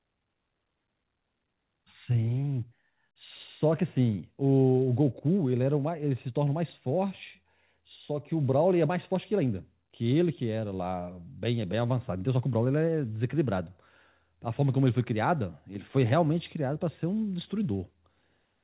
Sim. Só que assim, o, o Goku, ele era o mais, ele se torna o mais forte, só que o Broly é mais forte que ele ainda. Que ele que era lá bem, é bem avançado. Então, só que o Broly ele é desequilibrado. A forma como ele foi criado, ele foi realmente criado para ser um destruidor.